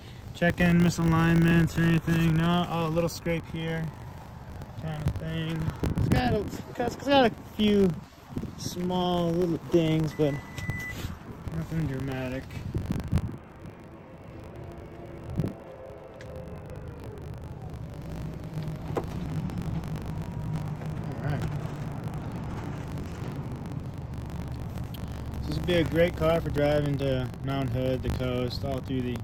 Check in misalignments or anything. No, oh, a little scrape here kind of thing. It's got, a, it's got a few small little things, but nothing dramatic. This would be a great car for driving to Mount Hood, the coast, all through the